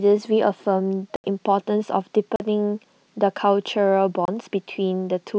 leaders reaffirmed the importance of deepening the cultural bonds between the two